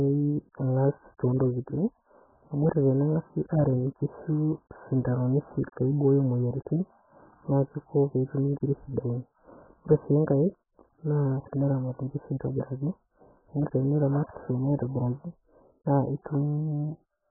angas tontokitin amu ore tenengasai arem nkishu sindanoni loibooyo moyiaritin na kiko petumi nkirik sidain ore si enkae na teneramaki nkishu aitobiraki amu teneramati aitobiraki na itum